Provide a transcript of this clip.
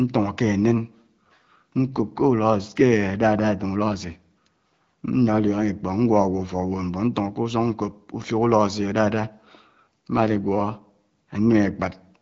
ntungò kè ánèn nkòb kè ulòsi kè dádá átém ulósi nliòliòngò ikpòng ngwòhògwò ufòk duòn but ntòngò k'usung nkòb ufòk ulòsi dádá má digwó ámi nnyin ékpád